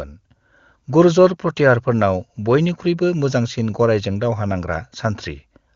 गुर्जर-प्रतिहारफोरनाव बयनिख्रुइबो मोजांसिन गरायजों दावहा नांग्रा सान्थ्रि